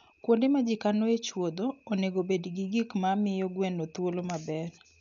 Kuonde ma ji kanoe chuodho onego obed gi gik ma miyo gweno thuolo maber.